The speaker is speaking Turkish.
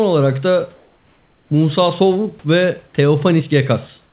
olarak da Musa Sov ve Teofanis Gekas'la